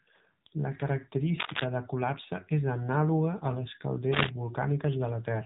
La característica de col·lapse és anàloga a les calderes volcàniques de la Terra.